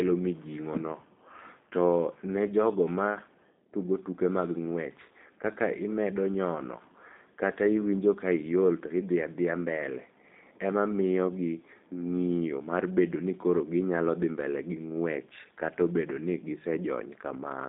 mijing'ono. To ne jogo ma tugo tuke mag ng'wech kaka imedo nyono kata iwinjo ka iol to idhi nadhiya mbele ema miyogi ng‘iyo mar bedo nikoro ginyalo dhi mbele gi ng'wech katobedo ni gisejony kamano.